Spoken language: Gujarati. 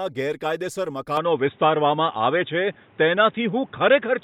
ગેરકાયદેસર રીતે મકાનો વિસ્તારવામાં આવે છે, તેનાથી હું ખરેખર